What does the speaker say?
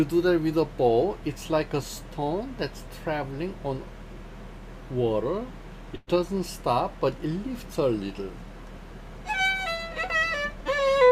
do that with a bow. It's like a stone that's traveling on water. It doesn't stop, but it lifts a little.